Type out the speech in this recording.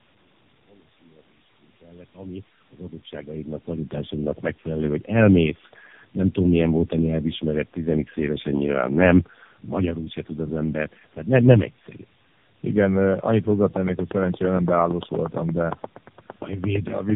játékos, de valószínű a Priskin kellett, ami az adottságaidnak, kvalitásodnak megfelelő, hogy elmész, nem tudom milyen volt a nyelvismeret, 10 évesen nyilván nem, magyarul se tud az ember, tehát ne, nem egyszerű. Igen, annyit hozzátennék, hogy szerencsére nem beállós voltam, de a védő. A